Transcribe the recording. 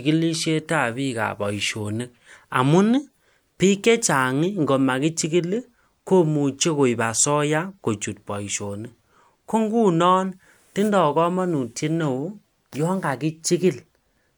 chigilisietab poisionikamun biik chechang ingomakichigil komuche koib asoya kochut boisionik ko ngunon tindo komonutyet ne oo yon kakichigil